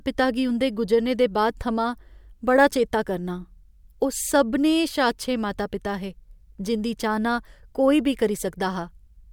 पिता गी उं'दे गुजरने दे बाद थमां बड़ा चेता करनां। ओह् सभनें शा अच्छे माता पिता हे, जिं'दी चाह्ना कोई बी करी सकदा हा।